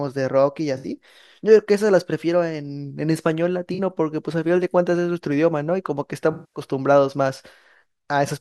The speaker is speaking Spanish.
de Rocky y así. Yo creo que esas las prefiero en, en español latino porque pues al final de cuentas es nuestro idioma, ¿no? Y como que estamos acostumbrados más a esas